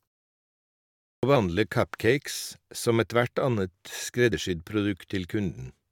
behandle cupcakes som ethvert annet skreddersydd produkt til kunden.